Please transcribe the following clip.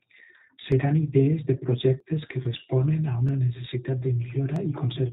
Seran idees de projectes que responen a una necessitat de millora i